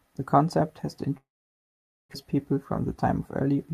The concept has intrigued people from the time of early